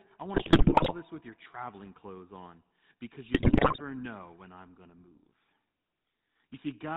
I want you to do all this with your traveling clothes on because you never know when I'm going to move. You see, God